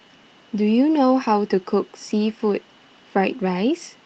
do you know how to cook Seafood Fried Rice